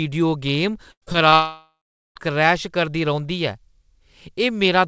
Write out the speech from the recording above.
Video game खराब crash करदी रौंह्‌दी ऐ। एह् मेरा